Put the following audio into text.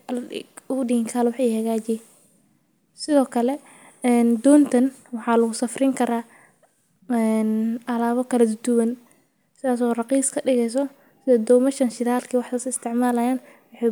bahanin sithokale donta waxaa lagu safrin karaa waxyala kala daduwan sitha domasha shidalka isticmalan waxee u